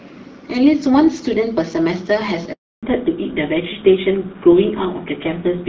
at least one student per semester has attempted to eat the vegetation growing out of the campus